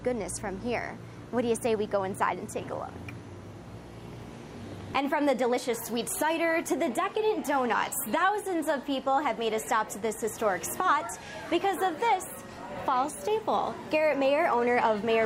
goodness from here. What do you say we go inside and take a look? And from the delicious sweet cider to the decadent donuts, thousands of people have made a stop to this historic spot because of this fall staple. Garrett Mayer, owner of Mayer